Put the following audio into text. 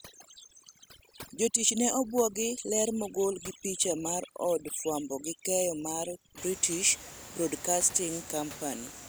jotich ne obuogi, ler mogol gi picha mar od fwambo gi keyo mar British broadcasting company